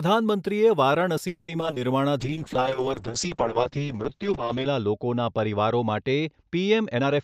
પ્રધાનમંત્રીએ વારાણસીમાં નિર્માણાધીન ફ્લાયઓવર ધસી પડવાથી મૃત્યુ પામેલા લોકોના પરિવારો માટે પીએમએનઆરએફમાંથી